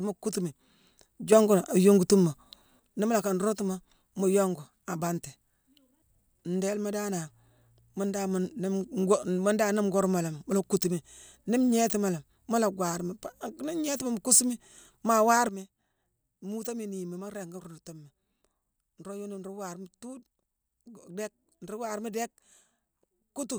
mi kuutu mi, jongu a yongutuma. Nii mu loo ka nruundutima, mu yongu aa banti. ndéélema danane, mune dan nii-goo-mune dan nii nkuurma laa mi, mu la kuutu mi. Nii ngnéétima laa mi, mu la gwaar mi. Pa-nii-ngééti mu kuusu mi maa waar mi, muutoma iniimi, maa ringi ruundutu mi. Nroog yooni nruu waar mi-tuude-déck-nruu waar mi déck kuutu